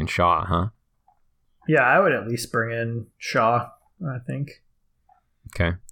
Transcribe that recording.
in Shaw, huh? Yeah, I would at least bring in Shaw. I think. Okay.